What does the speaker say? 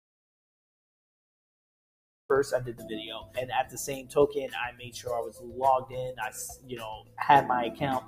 1st, I did the video. And at the same token, I made sure I was logged in, I, you know, had my account